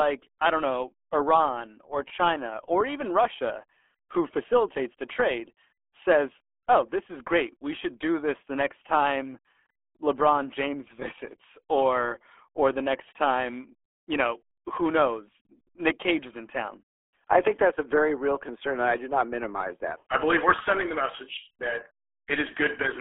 like, I don't know, Iran or China or even Russia, who facilitates the trade, says, oh, this is great. We should do this the next time LeBron James visits or or the next time, you know, who knows, Nick Cage is in town. I think that's a very real concern, and I do not minimize that. I believe we're sending the message that it is good